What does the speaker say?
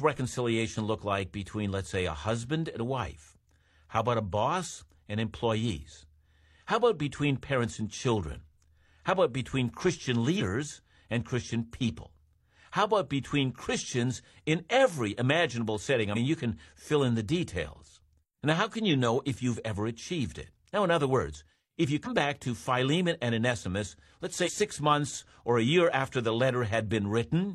reconciliation look like between, let's say, a husband and a wife? How about a boss and employees? How about between parents and children? How about between Christian leaders and Christian people? How about between Christians in every imaginable setting? mean, you can fill in the details. Now, how can you know if you've ever achieved it? Now, in other words, if you come back to Philemon and Onesimus, let's say six months or a year after the letter had been written,